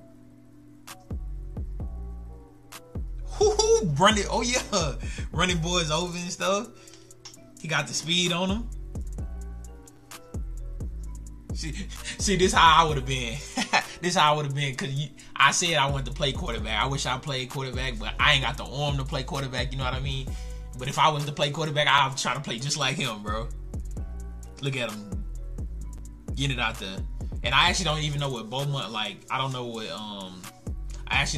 Ooh, running. Oh yeah, running boys over and stuff. He got the speed on him. See, see, this how I would have been. this how I would have been because I said I wanted to play quarterback. I wish I played quarterback, but I ain't got the arm to play quarterback. You know what I mean? But if I was to play quarterback, I'd try to play just like him, bro. Look at him, getting it out there. And I actually don't even know what Beaumont like. I don't know what um I actually